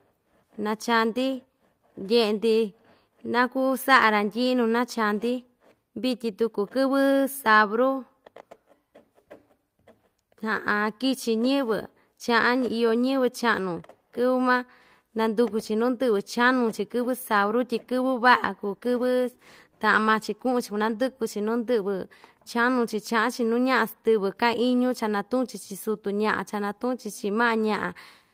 nacha‑ndi ndye'e‑ndi naku sa'a randyi'i nu nacha‑ndi vityi tuku kɨvɨ sabru kichi ñɨvɨ cha'an iyo ñɨvɨ cha'nu kɨvɨ ma nanduku‑chi nu ndɨ'vɨ chanu‑chi kɨvɨ sabru tyi kɨvɨ va'a kuu kɨvɨ ta'an maa‑chi ku'un‑chi kunandɨkuɨ‑chi nu ndɨ'vɨ chanu‑chi cha'an‑chi nu ña'a stɨvɨ ka iñu chanatu'un‑chi chi'in sutu ña'a chanatu'un‑chi chi'in ma'a ña'a.